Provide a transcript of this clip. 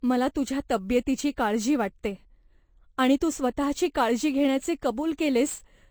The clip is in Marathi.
मला तुझ्या तब्येतीची काळजी वाटते आणि तू स्वतःची काळजी घेण्याचे कबूल केलेस